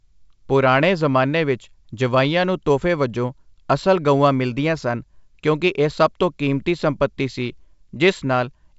ਪੁਰਾਣੇ ਜ਼ਮਾਨੇ ਵਿੱਚ ਜਵਾਈਆਂ ਨੂੰ ਤੋਹਫ਼ੇ ਵਜੋਂ ਅਸਲ ਗਊਆਂ ਮਿਲਦੀਆਂ ਸਨ, ਕਿਉਂਕਿ ਇਹ ਸਭ ਤੋਂ ਕੀਮਤੀ ਸੰਪਤੀ ਸੀ ਜਿਸ ਨਾਲ